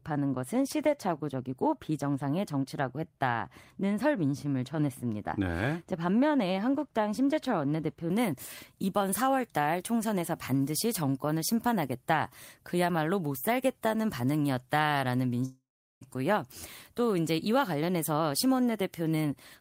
개입하는 것은 시대착오적이고 비정상의 정치라고 했다는 설 민심을 전했습니다. 네. 이제 반면에 한국당 심재철 원내대표는 이번 4월달 총선에서 반드시 정권을 심판하겠다. 그야말로 못 살겠다는 반응이었다라는 민심을 전했고요. 또 이제 이와 관련해서 심원내 대표는 검찰